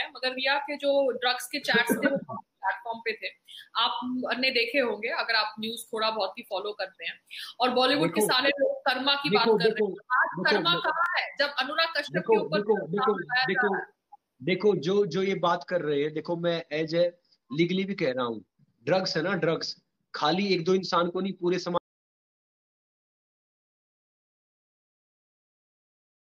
है मगर रिया के जो ड्रग्स के चैट्स थे प्लेटफॉर्म पे थे आप ने देखे होंगे अगर आप न्यूज थोड़ा बहुत ही फॉलो करते हैं और बॉलीवुड के सारे लोग कर्मा की बात कर रहे हैं आज कर्मा कहाँ है जब अनुराग कश्यप के ऊपर देखो जो जो ये बात कर रहे हैं देखो मैं एज ए लीगली भी कह रहा हूँ ड्रग्स है ना ड्रग्स खाली एक दो इंसान को नहीं पूरे समाज